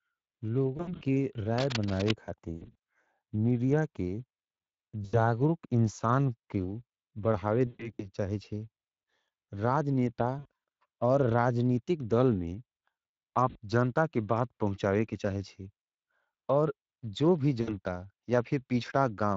लोगन के राय बनावे खातीर, मीरिया के जागुरुक इनसान क्यू बढ़ावे देवे के चाहेचे। राजनेता और राजनीतिक दल में आप जनता के बाद पहुँचावे के चाहेचे। और जो भी जनता या फिर पीछटा गाउ